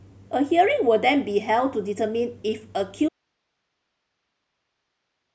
a hearing will then be held to determine if a Q